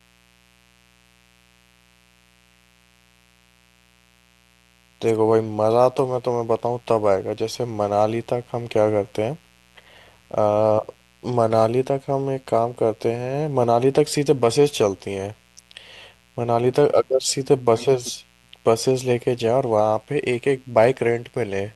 देखो भाई मज़ा तो मैं तुम्हें बताऊँ तब आएगा जैसे मनाली तक हम क्या करते हैं आ, मनाली तक हम एक काम करते हैं मनाली तक सीधे बसेस चलती हैं मनाली तक अगर सीधे बसेस बसेस लेके जाए और वहाँ पे एक एक बाइक रेंट पे ले